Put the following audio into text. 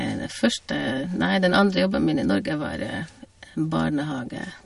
det første nei Den andre jobben min i Norge var en barnehagepedagogjobb.